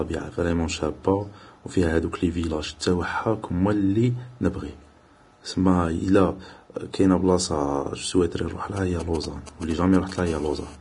الطبيعة فريمون شابة و فيها هادوك لي فيلاج تاوعها كيما لي نبغي تسما إلا كاينة بلاصة جو سوتري نروحلها هي لوزان و لي جامي روحتلها هي لوزان